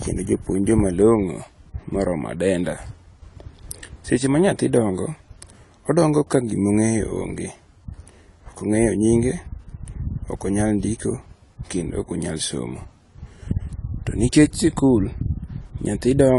kendo en jopunj jomalongo' moromo adenda seche ma nyathi dongo, odongo ka gima ongeyo onge' , okonge'yo nyinge', okonyal ndiko kendo okonyal somo, to nikech sikul nyathi